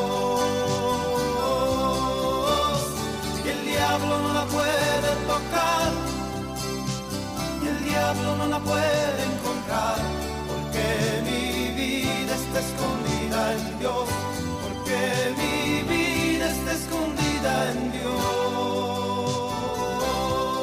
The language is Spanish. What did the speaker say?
Y el diablo no la puede tocar, y el diablo no la puede encontrar, porque mi vida está escondida en Dios, porque mi vida está escondida en Dios.